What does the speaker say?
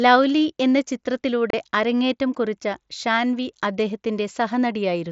Lovely എന്ന ചിത്രത്തിലൂടെ അരങ്ങേറ്റം കുറിച്ച ഷാൻവി അദ്ദേഹത്തിന്റെ സഹനടിയായിരുന്നു.